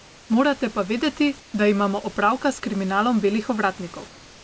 Morate pa vedeti, da imamo opravka s kriminalom belih ovratnikov.